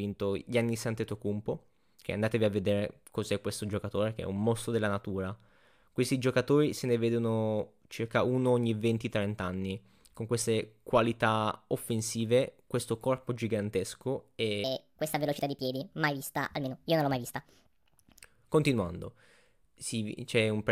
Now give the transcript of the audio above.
vinto Giannis Antetokounmpo, che andatevi a vedere cos'è questo giocatore, che è un mostro della natura. Questi giocatori se ne vedono circa uno ogni 20-30 anni, con queste qualità offensive, questo corpo gigantesco e questa velocità di piedi, mai vista, almeno io non l'ho mai vista. Continuando, sì, c'è un